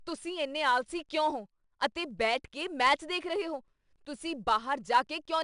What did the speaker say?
ਤੁਸੀਂ ਇੰਨੇ ਆਲਸੀ ਕਿਉਂ ਹੋ ਅਤੇ ਬੈਠ ਕੇ ਮੈਚ ਦੇਖ ਰਹੇ ਹੋ? ਤੁਸੀਂ ਬਾਹਰ ਜਾ ਕੇ ਕਿਉਂ